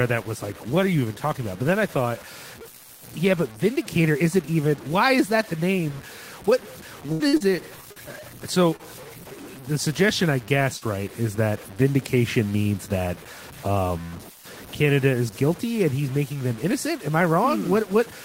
that was like, "What are you even talking about?" But then I thought yeah, but Vindicator isn't even. Why is that the name? What what is it? Uh, so the suggestion, I guess, right, is that vindication means that um, Canada is guilty and he's making them innocent. Am I wrong? Hmm. What what